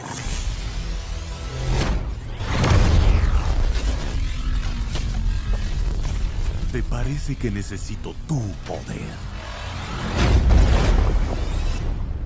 ¿Te parece que necesito tu poder?